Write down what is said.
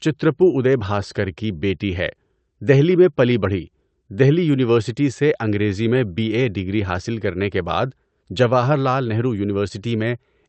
چترپو ادے بھاسکر کی بیٹی ہے، دہلی میں پلی بڑھی۔ دہلی یونیورسٹی سے انگریزی میں بی اے ڈِگری حاصل کرنے کے بعد جواہر لال نہرو یونیورسٹی میں